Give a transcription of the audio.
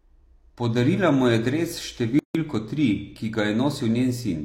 Podarila mu je dres s številko tri, ki ga je nosil njen sin.